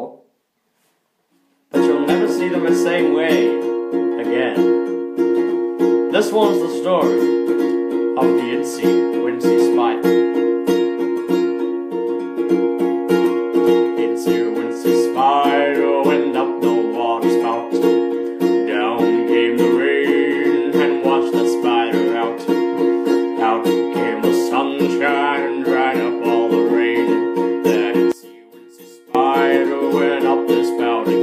but you'll never see them the same way again. This one's the story of the Incy Wincy Spider. Incy Wincy